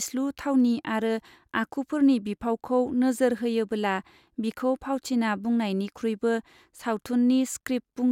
थावनि आरो आखुफोरनि बिफावखौ नोजोर होयोबोला बिखौ फावथिना बुंनानयनिख्रुइबो साबथुननि स्क्रीप्त